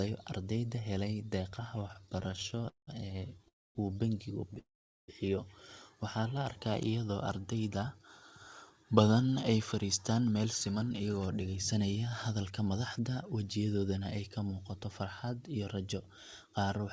ardayda helay deeqaha waxbarasho ee uu bangigu bixiyo. Waxaa la arkaa iyadoo arday badan ay fariistaan meel siman, iyagoo dhageysanaya hadalka madaxda, wejiyadoodana ay ka muuqato farxad iyo rajo. Qaar